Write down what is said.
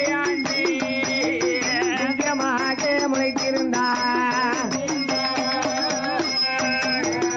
முளைத்திருந்தா